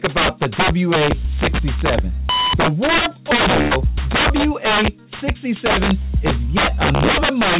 about the WA67. The Warm Audio WA67 is yet another mic